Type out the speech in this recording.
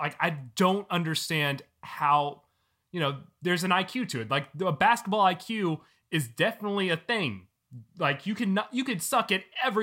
like I don't understand how you know there's an IQ to it. Like a basketball IQ is definitely a thing like you can not, you can suck at